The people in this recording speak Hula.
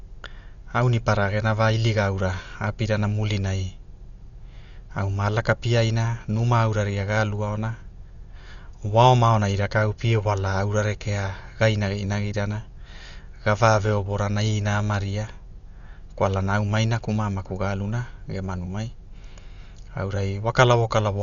auni para gena va iliga aura a apirana mulinai, au ma laka piaina, numa aura ria ga alu aona, wa oma aona rakau pie wala rekea, ga inagi inagirana, ga va veovorana ina ama ria, kwalana au inaku ma amaku ga aluna, gema numai, aurai, wa kulavo kulavo